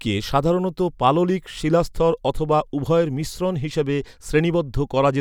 সাধারণত পাললিক, শিলাস্তর অথবা উভয়ের মিশ্রণ হিসাবে শ্রেণীবদ্ধ করা